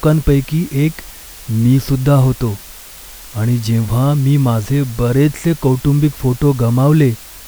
लोकांपैकी एक मीसुद्धा होतो आणि जेव्हा मी माझे बरेचसे कौटुंबिक फोटो गमावले